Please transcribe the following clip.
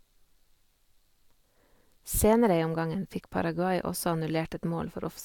Senere i omgangen fikk Paraguay også annullert et mål for